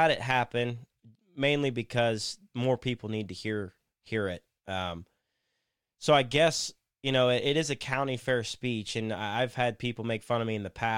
it happened, mainly because more people need to hear hear it. Um, so I guess you know, it, it is a county fair speech, and I've had people make fun of me in the past